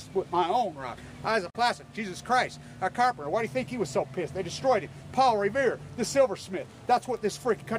split my own rock. I was a plaster. Jesus Christ, a carpenter. Why do you think he was so pissed? They destroyed him. Paul Revere, the silversmith. That's what this freaking country